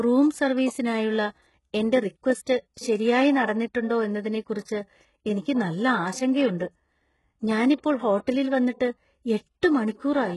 Room സർവീസിനായുള്ള എന്‍റെ request ശരിയായി നടന്നിട്ടുണ്ടോ എന്നതിനെക്കുറിച്ച് എനിക്ക് നല്ല ആശങ്കയുണ്ട് . ഞാനിപ്പോൾ ഹോട്ടലിൽ വന്നിട്ട് എട്ട് മണിക്കൂർ ആയി.